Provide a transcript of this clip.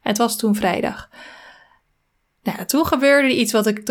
En het was toen vrijdag. Nou, toen gebeurde er iets wat ik